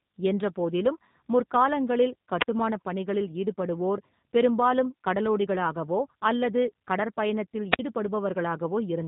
என்றபோதிலும், முற்காலங்களில், கட்டுமானப் பணிகளில் ஈடுபடுவோர் பெரும்பாலும் கடலோடிகளகவோ அல்லது கடற்பயணத்தில் ஈடுபடுபவர்களாகவோ